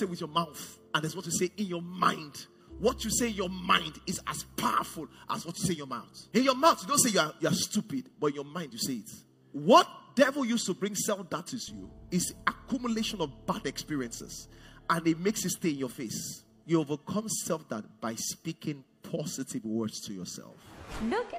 say with your mouth, and there's what you say in your mind what you say in your mind is as powerful as what you say in your mouth. In your mouth, you don't say you are, you are stupid, but in your mind, you say it. What devil used to bring self doubt to you is accumulation of bad experiences, and it makes it stay in your face. You overcome self doubt by speaking positive words to yourself. Looking